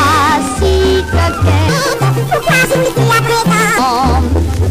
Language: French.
où rougis-tu à présent